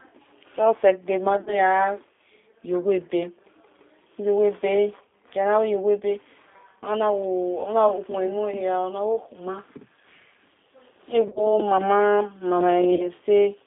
okue doseghe nimu ya gha ijo owebe egiane yowebe ona wo khuemhe hia onawo huma ewo mama mama-mhi ese